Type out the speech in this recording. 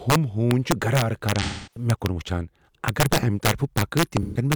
ہُم ہونۍ چھ گرار کران مے٘ كُن وُچھان ۔ اگر بہٕ امہِ طرفہٕ پكہٕ تِم ہیكن مے٘